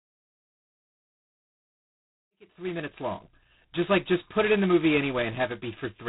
that, but we don't have any. Well, just make it three minutes long. Just like, just put it in the movie anyway and have it be for three